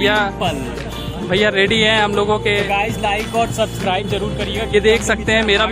भैया भैया रेडी हैं हम लोगों के गाइस तो लाइक और सब्सक्राइब जरूर करिएगा ये देख सकते हैं मेरा भी